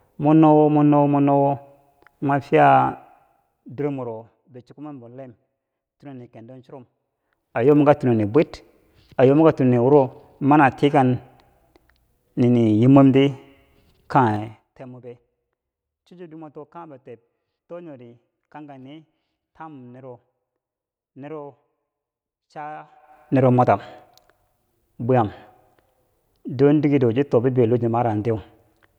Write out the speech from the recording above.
mo nowo mo no wo mo wo fiya dor mwero bichukum mwembo lem tunani kenko a churom a yo mwen ka tunani bwit a yo mwen ka tunani wuro mani a tikan nini yimwemti kanghe tebmwe be, cho chwo duwen mwa to kanghembo teb to nyori kanga nereko tam nero nero cha- nero mwatam buyam don digedo chi too bib- yo lohchi marangtiyeu,